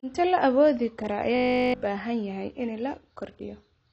Cuntada la awoodi karo ayaa loo baahan yahay in la kordhiyo.